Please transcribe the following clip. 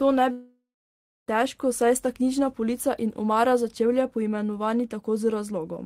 To ne težko, saj sta knjižna polica in omara za čevlje poimenovani tako z razlogom.